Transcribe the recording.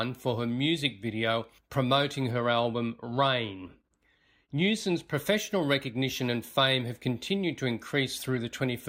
one for her music video promoting her album Rain. Newson's professional recognition and fame have continued to increase through the 21st